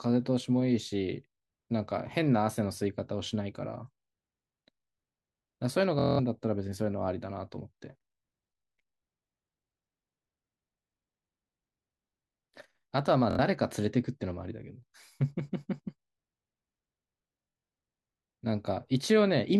風通しもいいし、なんか、変な汗の吸い方をしないから、そういうのがんだったら別にそういうのはありだなと思って。あとはまあ、誰か連れてくってのもありだけど。なんか、一応ね、今